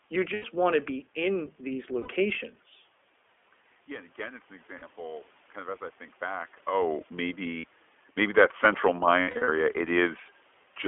you just want to be in these locations. Yeah, and again, it's an example. Kind of as I think back, oh, maybe, maybe that central mine area. It is